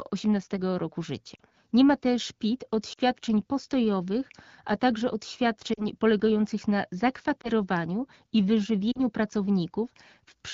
18 roku życia. Nie ma też PIT od świadczeń postojowych, a także od świadczeń polegających na zakwaterowaniu i wyżywieniu pracowników w